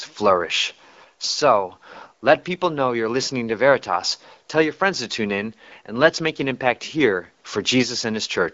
flourish. So, let people know you're listening to Veritas, tell your friends to tune in, and let's make an impact here for Jesus and His church.